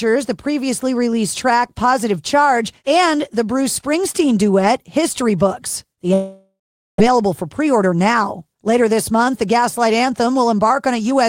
the previously released track Positive Charge and the Bruce Springsteen duet History Books. The available for pre order now. Later this month, the Gaslight Anthem will embark on a U.S.